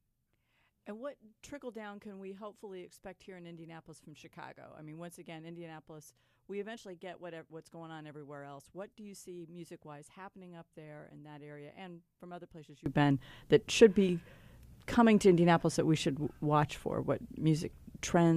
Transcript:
And what trickle down can we hopefully expect here in Indianapolis from Chicago? I mean, once again, Indianapolis, we eventually get what, what's going on everywhere else. What do you see music wise happening up there in that area and from other places you've been that should be coming to Indianapolis that we should w- watch for? What music trends,